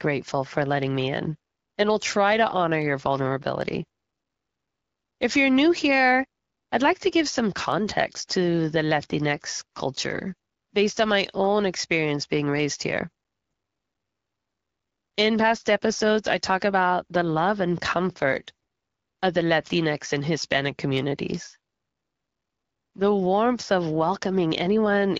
grateful for letting me in and will try to honor your vulnerability. If you're new here, I'd like to give some context to the Latinx culture based on my own experience being raised here. In past episodes, I talk about the love and comfort of the Latinx and Hispanic communities. The warmth of welcoming anyone